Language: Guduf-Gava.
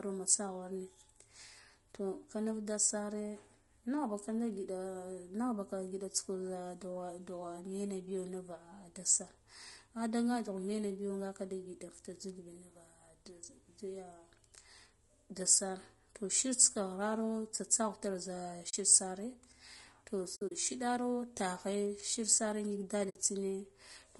me tsawrgh to kanvded gare nagh baka kinda ngiɗa nagh baka giɗa du dughuxna biya niva dada sar ah nde ngi dugh bine biyo ngaka da gide fita sil biyona ded ziya ded sar toh shita ka gharo tsitsi gutar za nded sare to so shiɗero takhe shiɗer sar npigh dad tsine to